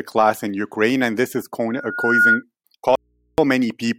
class in Ukraine, and this is co- uh, causing causing so many people